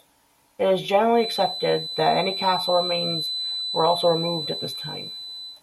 It is generally accepted that any castle remains were also removed at this time.